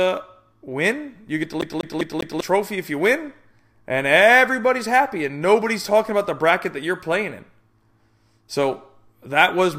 to win. You get to lift trophy if you win and everybody's happy and nobody's talking about the bracket that you're playing in. So that was